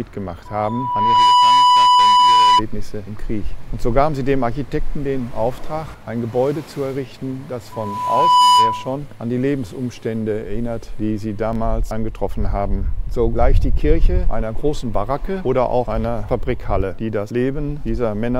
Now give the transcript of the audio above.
mitgemacht haben haben an ihre Gefangenschaft und ihre Erlebnisse im Krieg. Und so gaben sie dem Architekten den Auftrag, ein Gebäude zu errichten, das von außen her schon an die Lebensumstände erinnert, die sie damals angetroffen haben. So gleicht die Kirche einer großen Baracke oder auch einer Fabrikhalle, die das Leben dieser Männer